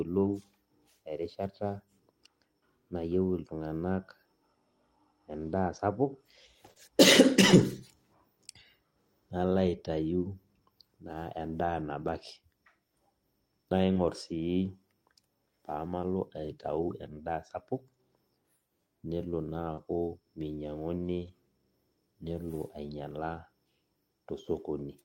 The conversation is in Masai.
ayiolou erishata nayieu iltung'anak endaa sapuk, nalo aitayu naa endaa nabaki. Naing'or si pamalo aitau endaa sapuk, nelo naa aku minyang'uni nelo ainyala tosokoni,